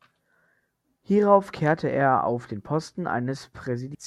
Hierauf kehrte er auf den Posten eines Präsidial-Sektionschefs